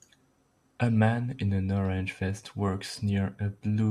A man in an orange vest works near a